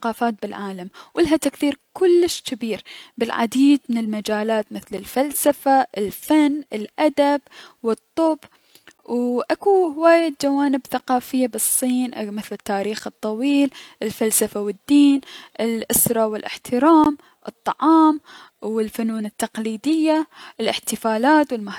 الثقافات بالعالم و الها تأثير كلش جبير بلعديد من المجالات مثل الفلسفة، الفن، الأدب و الطب و اكو هواية جوانب ثقافية بالصين مثل التاريخ الطويل ، الفلسفة و الدين الأسرة و الأحتترام، الفنون التقليدية، الأحتفالات و